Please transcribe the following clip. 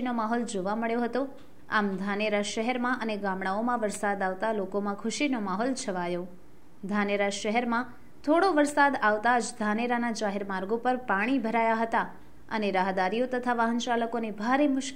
માહોલ જોવા મળ્યો હતો આમ ધાનેરા શહેરમાં અને ગામડાઓમાં વરસાદ આવતા લોકોમાં ખુશીનો માહોલ છવાયો ધાનેરા શહેરમાં થોડો વરસાદ આવતા જ ધાનેરાના જાહેર માર્ગો પર પાણી ભરાયા હતા અને રાહદારીઓ તથા વાહન ચાલકોને ભારે